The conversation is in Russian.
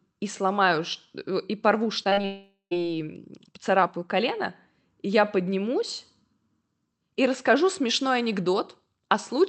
и сломаю, и порву штанину, и поцарапаю колено, я поднимусь и расскажу смешной анекдот о случае,